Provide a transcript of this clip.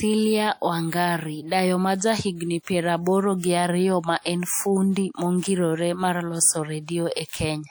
Cicilia Wangari:dayo ma ja higni piero aboro gi ariyo ma en fundi mongirore mar loso redio e Kenya